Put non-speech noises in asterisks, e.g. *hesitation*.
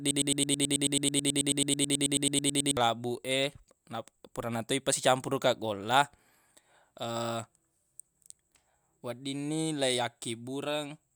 labbuq e *hesitation* purana to leipasicampuruq golla *hesitation* wedding ni leiyakkibbureng.